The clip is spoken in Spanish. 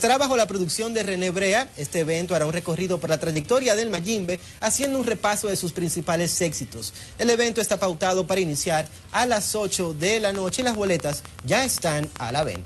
Estará bajo la producción de René Brea. Este evento hará un recorrido por la trayectoria del Mayimbe, haciendo un repaso de sus principales éxitos. El evento está pautado para iniciar a las 8 de la noche y las boletas ya están a la venta.